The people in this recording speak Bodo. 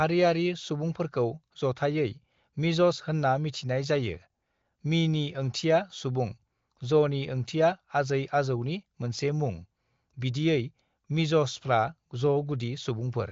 माहारियारि सुबुंफोरखौ जथाइयै मिज'स होनना मिथिनाय जायो (मीनि ओंथिया सुबुं, ज'नि ओंथिया आजै-आजौनि मोनसे मुं; बिदियै मिज'सफ्रा ज'गुदि सुबुंफोर)।"